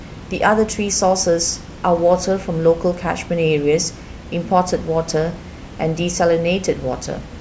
the other three sources are water from local catchment areas imported water and desalinated water